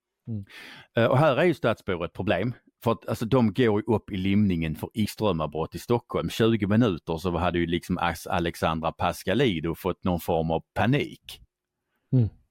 Mm. Eh, och här är ju stadsbor ett problem. För att alltså, de går upp i limningen för strömavbrott i Stockholm, 20 minuter så hade ju liksom Alexandra Pascalido fått någon form av panik. Mm.